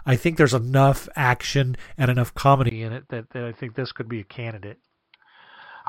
I think there's enough action and enough comedy in it that, that I think this could be a candidate